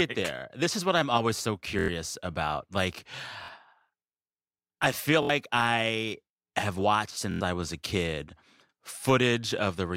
like. get there, this is what I'm always so curious about. Like, I feel like I have watched since I was a kid footage of the